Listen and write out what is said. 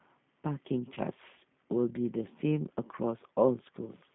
parking charges will be the same across all schools